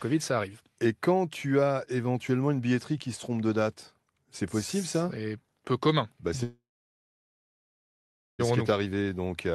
Covid, ça arrive. Et quand tu as éventuellement une billetterie qui se trompe de date, c'est possible ça c'est peu commun. Bah, c'est ce qui est arrivé donc